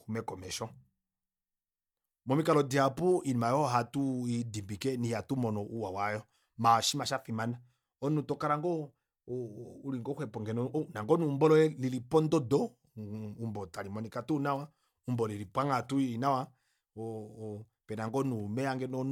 shixume komesho momikalo dihapu iinima aayo oha tuyiidimbike no ihatumono ouwa wayo maala oshiima shafimana omunhu tokola ngoo u- u ulingoo xwepo ngeno oh una ngoo neumbo loye lili pondodo mh- mh eumbo talimonika tuu nawa eumbo lili panghatu ili nawa pena ngoo o- o- pena ngoo nuumeya ngeno omunhu